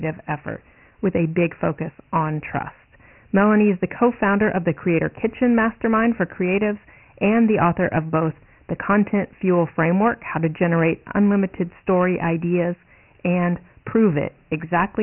effort with a big focus on trust. Melanie is the co founder of the Creator Kitchen Mastermind for Creatives and the author of both The Content Fuel Framework How to Generate Unlimited Story Ideas and Prove It Exactly